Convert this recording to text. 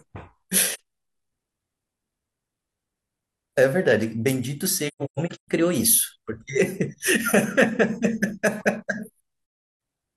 É verdade, bendito seja o homem que criou isso, porque